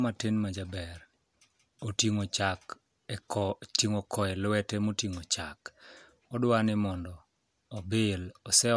matin majaber oting'o ko e lwete moting'o chak, odwa ni mondo obil,